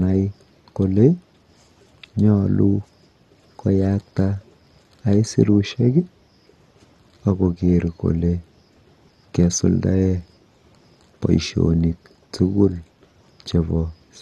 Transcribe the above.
konai kole nyalu koyakta aisurushek ak koker kole kesuldaen poishonik tugul chepo